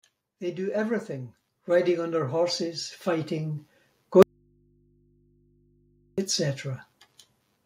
They do everything, riding on their horses, fighting, going etc.